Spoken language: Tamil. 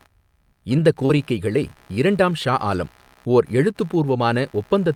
இந்தக் கோரிக்கைகளை இரண்டாம் ஷா ஆலம் ஓர் எழுத்துப்பூர்வமான ஒப்பந்தத்தின்